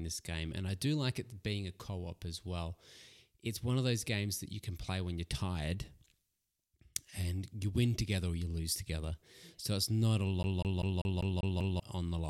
this game, and I do like it being a co-op as well. It's one of those games that you can play when you're tired and you win together or you lose together. So it's not a lot on the